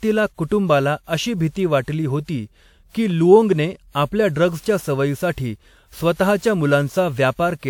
कुटुंबाला अशी भीती वाटली होती की लुओंगने आपल्या ड्रग्सच्या सवयीसाठी स्वतःच्या मुलांचा व्यापार